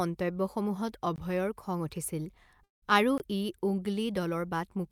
মন্তব্যসমূহত অভয়ৰ খং উঠিছিল আৰু ই উংগলী দলৰ বাট